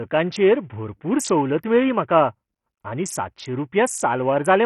पुस्तकांचेर भरपूर सवलत मेळ्ळी म्हाका, आनी सातशें रुपया साल्वार जाले